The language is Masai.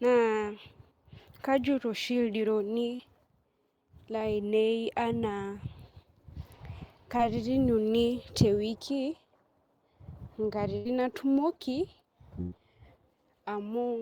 ,naa kajut aoshi ildirooni lainei enaa katitin uni teweki nkatitin natumoki amu